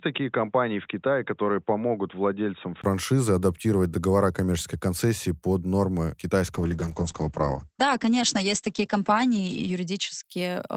такие компании в Китае, которые помогут владельцам франшизы адаптировать договора коммерческой концессии под нормы китайского или гонконгского права? Да, конечно, есть такие компании юридические. Э,